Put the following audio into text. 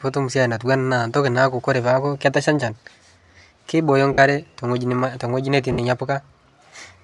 piitum siai natuwaa ana naa ntoki naaku kore peaku ketasha nchan keibooyo nkare te nghoji netii nenia puka